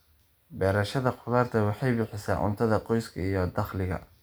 Beerashada khudaarta waxay bixisaa cuntada qoyska iyo dakhliga.